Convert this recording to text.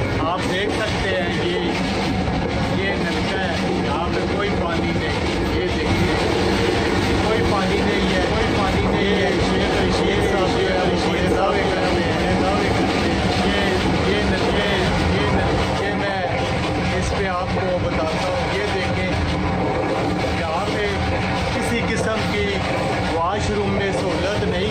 आप देख सकते हैं कि ये नलका है यहाँ पे कोई पानी नहीं ये देखिए कोई पानी नहीं है ये शेख रशीद साहब जो है वो वाशरूम में सहूलत नहीं